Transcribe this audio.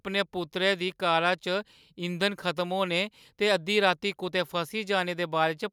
अपने पुत्तरै दी कारा च इंधन खतम होने ते अद्धी राती कुतै फसी जाने दे बारे च